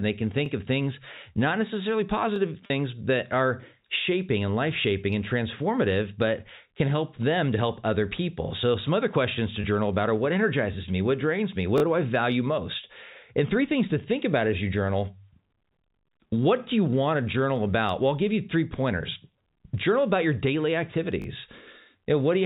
they can think of things, not necessarily positive things that are shaping and life shaping and transformative, but can help them to help other people. So some other questions to journal about are what energizes me? What drains me? What do I value most? And three things to think about as you journal. What do you want to journal about? Well, I'll give you three pointers journal about your daily activities. You know, what do you